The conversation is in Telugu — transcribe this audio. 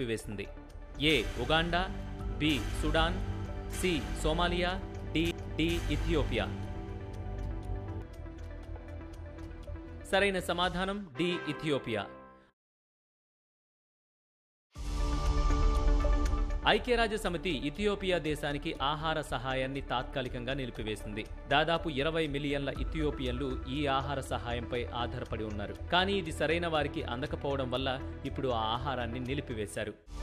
నిలిపివేసింది A Uganda B Sudan C Somalia D Ethiopia సరైన సమాధానం డి ఇథియోపియా ఐక్యరాజ్య సమితి ఇథియోపియా దేశానికి ఆహార సహాయాన్ని తాత్కాలికంగా నిలిపివేసింది దాదాపు ఇరవై మిలియన్ల ఇథియోపియన్లు ఈ ఆహార సహాయంపై ఆధారపడి ఉన్నారు కానీ ఇది సరైన వారికి అందకపోవడం వల్ల ఇప్పుడు ఆ ఆహారాన్ని నిలిపివేశారు